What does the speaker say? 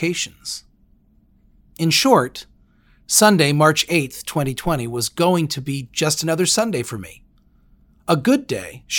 locations. In short, Sunday, March 8th, 2020, was going to be just another Sunday for me. A good day,